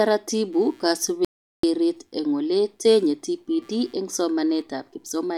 taratibu kasubet keret eng ole tenyee TPD eng somanetab kipsomanink